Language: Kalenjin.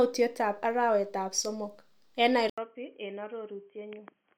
yautyetap arawetap somok eng Nairobi eng arorutienyu.